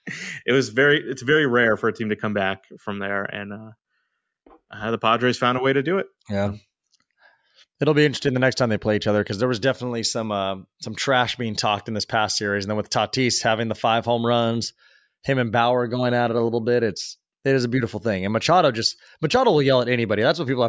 it was very, it's very rare for a team to come back from there. And, uh, uh, the Padres found a way to do it. Yeah. It'll be interesting the next time they play each other because there was definitely some uh, some trash being talked in this past series, and then with Tatis having the five home runs, him and Bauer going at it a little bit. It's it is a beautiful thing, and Machado just Machado will yell at anybody. That's what people have